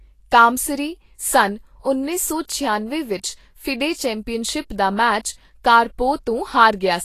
Kamsky ਸੰਨ ਉੱਨੀ ਸੌ ਛਿਆਨਵੇਂ ਵਿੱਚ ਫੀਡੇ ਚੈਂਪੀਅਨਸ਼ਿਪ ਦਾ ਮੈਚ ਕਾਰਪੋਵ ਤੋਂ ਹਾਰ ਗਿਆ